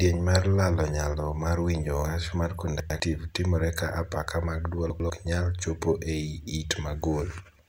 mar lalo nyalo mar winjo wach mar 'conductive' timore ka apaka mag dwol ok nyal chopo ei it magul.